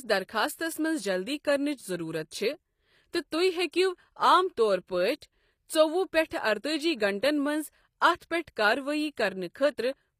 دَرٛخاستس منٛز جلدی کرنٕچ ضروٗرَت چھِ، تہِ تہۍ ہیکٮ۪و عام طور پٲٹھۍ ژووُہ پٮ۪ٹھ ارتأجی گھنٹن منٛز اتھ پٮ۪ٹھ کارروٲئی کرنہٕ خٲطرٕ